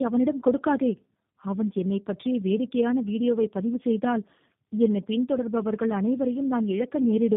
அவனிடம் கொடுக்காதே. அவன் என்னைப் பற்றிய வேடிக்கையான வீடியோவைப் பதிவுசெய்தால், என்னைப் பின்தொடர்பவர்கள் அனைவரையும் நான் இழக்க நேரிடும்.